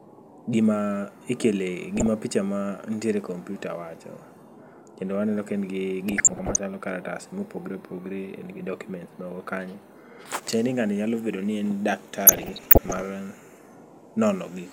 gima ikele gima picha ma nitiere e kompyuta wacho. Kendo aneno ka en gi gik moko ma chalo kalatas mopogre opogre, en gi document moko kanyo. Tiende ni ng'ani nyalo bedo ni en daktari mar nono gik